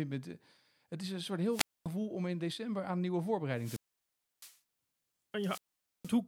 met... Het is een soort heel gevoel om in december aan een nieuwe voorbereiding Ja, hoek